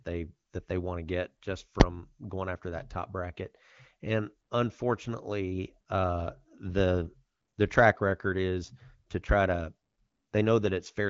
they that they want to get just from going after that top bracket. And unfortunately, uh, the the track record is to try to. They know that it's fairly